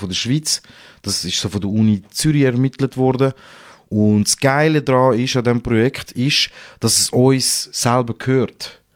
von der Schweiz. Das ist so von der Uni Zürich ermittelt worden. Und das Geile daran ist, an diesem Projekt ist, dass es uns selber gehört.